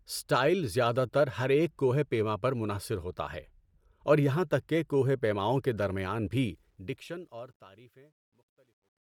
style زیادہ تر ہر ایک کوہ پیما پر منحصر ہوتا ہے اور یہاں تک کہ کوہ پیماؤں کے درمیان بھی ڈکشن اور تعریفیں مختلف ہو